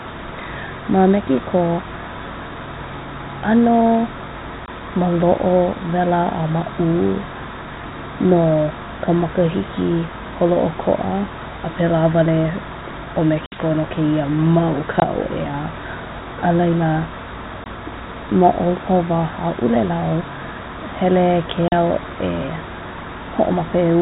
Ma Mekiko, ʻano māloʻo wela a maʻū no ka makahiki holoʻokoʻa, a pēlā wale ʻo Mekiko no kēia mau kau ʻea. A laila ma o ka wā hāʻulelau hele ke au e hoʻomaka a